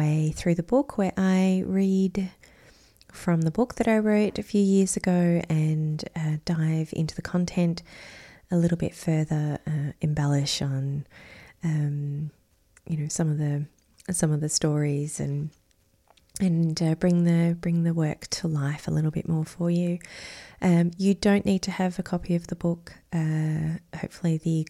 way through the book where I read from the book that I wrote a few years ago and uh, dive into the content a little bit further, uh, embellish on um, you know some of the some of the stories and and uh, bring the bring the work to life a little bit more for you. Um, you don't need to have a copy of the book. Uh, hopefully, the